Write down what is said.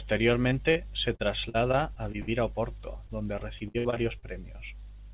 Posteriormente se traslad´a vivir a Oporto, donde recibió varios premios.